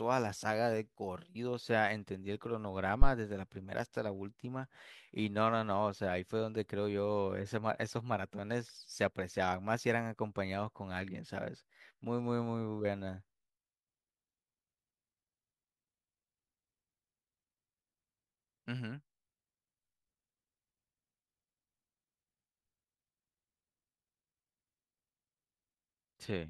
toda la saga de corrido, o sea, entendí el cronograma desde la primera hasta la última. Y no, no, no, o sea, ahí fue donde creo yo, ese ma- esos maratones se apreciaban más si eran acompañados con alguien, ¿sabes? Muy, muy, muy buena. Ujú, sí,